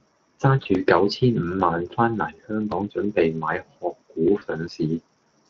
揸住九千五萬番黎香港準備買殼股上市。